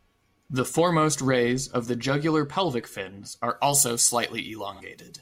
The foremost rays of the jugular pelvic fins are also slightly elongated.